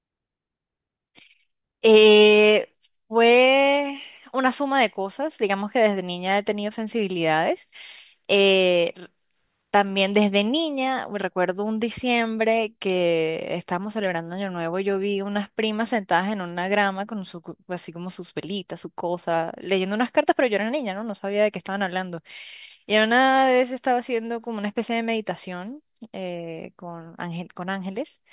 Eh, fue una suma de cosas. Digamos que desde niña he tenido sensibilidades eh, También desde niña, recuerdo un diciembre que estábamos celebrando Año Nuevo, yo vi unas primas sentadas en una grama con su, cu- así como sus velitas, su cosa, leyendo unas cartas, pero yo era niña, ¿no? No sabía de qué estaban hablando. Y en una vez estaba haciendo como una especie de meditación eh, con ángel, con ángeles